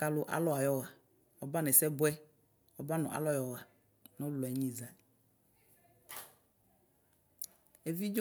alʋ alɔ ayʋ ɔɣa ɔbanʋ ɛsɛbʋɛ ɔbanʋ alɔ ayʋ ɔɣa nʋ ɔlʋlʋ ayʋ inyeliza. Evidze